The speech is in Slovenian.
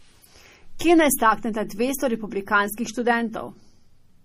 Kje naj stakneta dvesto republikanskih študentov?